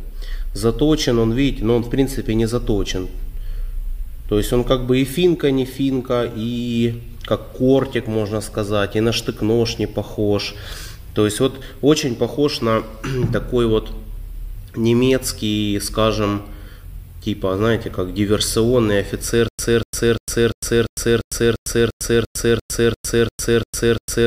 Заточен он, видите, но он в принципе не заточен. То есть он как бы и финка, не финка, и как кортик, можно сказать, и на штык нож не похож. То есть вот очень похож на такой вот немецкий, скажем, типа, знаете, как диверсионный офицерский